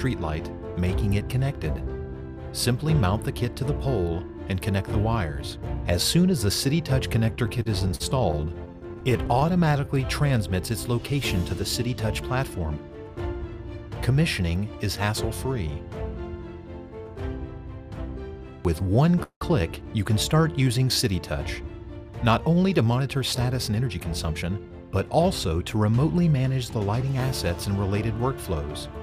streetlight, making it connected. Simply mount the kit to the pole and connect the wires. As soon as the City Touch Connector Kit is installed, it automatically transmits its location to the City Touch platform. Commissioning is hassle-free With one click, you can start using CityTouch, not only to monitor status and energy consumption, but also to remotely manage the lighting assets and related workflows.